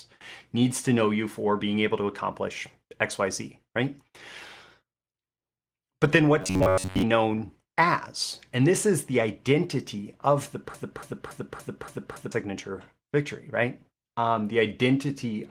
needs to know you for being able to accomplish X, Y, Z, right? But then, what do you want to be known as? And this is the identity of the signature victory, right? Um, the identity